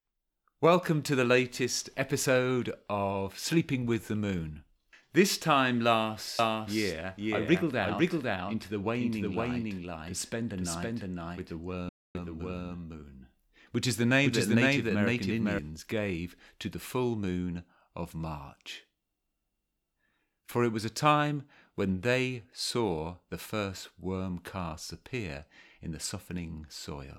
Welcome to the latest episode of Sleeping with the Moon. This time last year, I wriggled out into the waning light to spend a night with the worm moon, which is the name that the Native American Indians gave to the full moon of March. For it was a time when they saw the first worm casts appear in the softening soil.